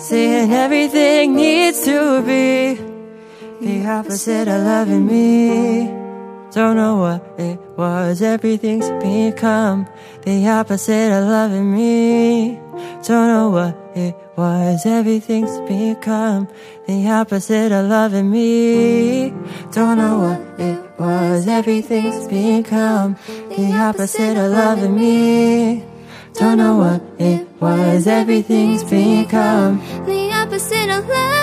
saying everything needs to be the opposite of loving me. Don't know what it was, everything's become the opposite of loving me. Don't know what it was, everything's become the opposite of loving me. Don't know what it was, everything's become the opposite of loving me. Don't know what it was, everything's become the opposite of loving